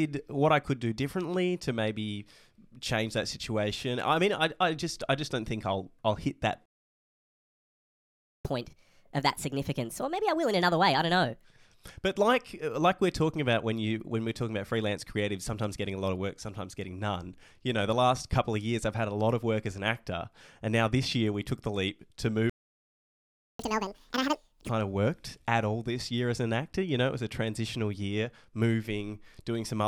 did, what I could do differently to maybe change that situation. I mean, I, I just I just don't think I'll I'll hit that point of that significance, or maybe I will in another way. I don't know. But like uh, like we're talking about when you when we're talking about freelance creatives, sometimes getting a lot of work, sometimes getting none. You know, the last couple of years I've had a lot of work as an actor, and now this year we took the leap to move to Melbourne, and I haven't kind of worked at all this year as an actor. You know, it was a transitional year, moving, doing some